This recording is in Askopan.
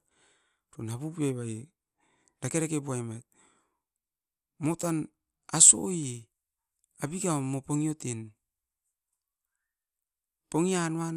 puevap. Dake puemait oit